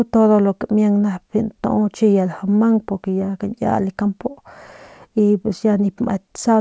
kakiu chi ya mjau mang porque ya mjau kañkial biu kampu y chiñi de re ganu kuanma ya este chi ya ma chii ya matse ya gulejeng kue liedat kue nendat pudat ganjau pudat ntjee mebat nmaudat porque ya